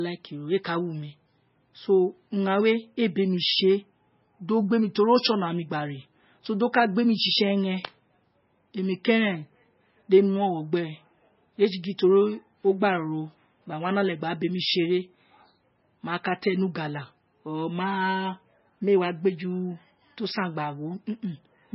like ro, eka wumi, so urun ghan we e be mi se di o gbe mi tori o se oláàmi gba re so di o ka gbemi sisi egheny emi keren di emi mu ogho gbe e eē sa gin teri o gba ro gba wa ni ale gba wa be mi sere maa ka te ni ugala o ma, mee wa gba eju ti o sangbagho